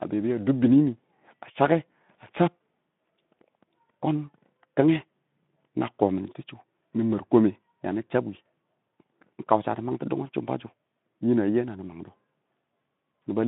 a bɛɛ bɛɛ dʊb bɪnɪ ma shallɛ chab kʊn kʊngnɛ na kɔmɪn tichch mnimɛr kɔmɛ yam chab, wɪɪn ɪng kaʊsha dɪ mangtɔ shumbashu, nɪn a yɪye namɪ mangdɔ niba